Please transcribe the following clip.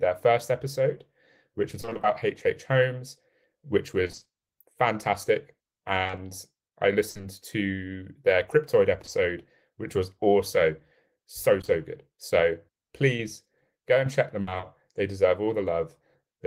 their first episode, which was all about H.H. H. Holmes, which was fantastic. And I listened to their Cryptoid episode, which was also so, so good. So please go and check them out. They deserve all the love.